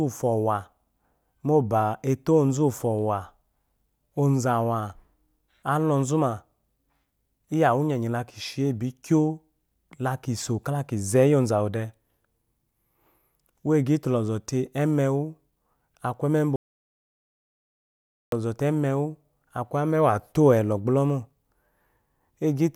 awa moba ete wuozufoawa ozuawa aloɔzuma iyawu nyenyi laki shiyi ebikyo laki so lakize yi ozuamude mogyite lɔzɔte amewu aku ame lɔzɔte amewu aku amewatɔ elɔgbulomo egyite